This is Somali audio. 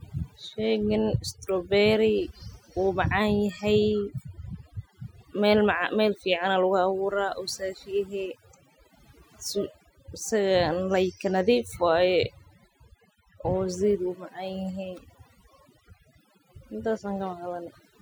sheygan wuu macaan yahay nadiif waye.